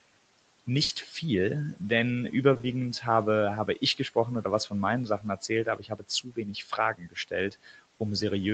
Nicht viel, denn überwiegend habe, habe ich gesprochen oder was von meinen Sachen erzählt, aber ich habe zu wenig Fragen gestellt, um seriös